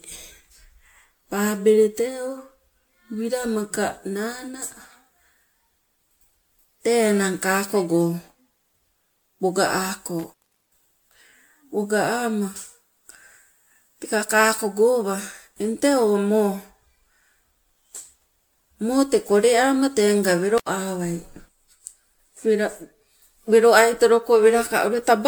pabele tee o wila maka nana tee enang kakogo woga ako. Woga ama teka kakogowa eng tee o moo, moo te kole ama tenga welo awai wela weloaitoloko welaka ule taba